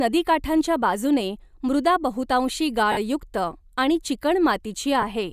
नदीकाठांच्या बाजूने मृदा बहुतांशी गाळयुक्त आणि चिकणमातीची आहे.